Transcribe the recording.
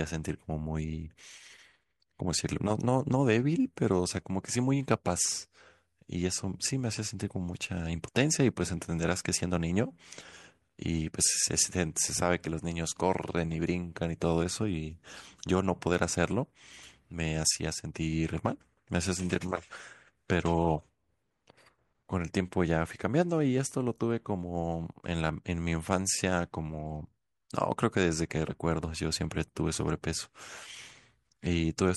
sentir como muy, ¿cómo decirlo? No, no, no débil, pero o sea, como que sí muy incapaz. Y eso sí me hacía sentir con mucha impotencia y pues entenderás que siendo niño y pues se, se se sabe que los niños corren y brincan y todo eso y yo no poder hacerlo me hacía sentir mal, me hacía sentir mal, pero con el tiempo ya fui cambiando y esto lo tuve como en la, en mi infancia, como, no, creo que desde que recuerdo yo siempre tuve sobrepeso y tuve